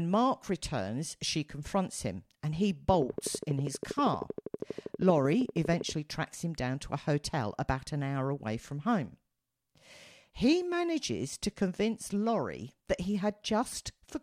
Mark returns, she confronts him and he bolts in his car. Lori eventually tracks him down to a hotel about an hour away from home. He manages to convince Lori that he had just